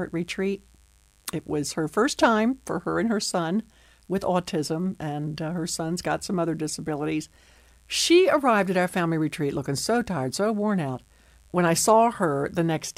at retreat. It was her first time for her and her son with autism, and uh, her son's got some other disabilities. She arrived at our family retreat looking so tired, so worn out. When I saw her the next